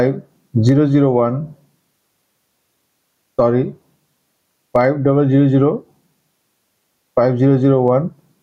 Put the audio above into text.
five zero zero one sorry five double zero zero five zero zero one